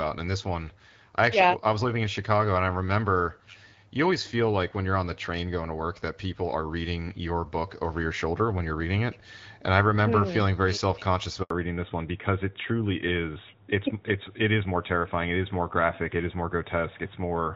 about, and this one. I actually yeah. I was living in Chicago, and I remember you always feel like when you're on the train going to work that people are reading your book over your shoulder when you're reading it. And I remember mm. feeling very self-conscious about reading this one because it truly is it's it's it is more terrifying, it is more graphic, it is more grotesque, it's more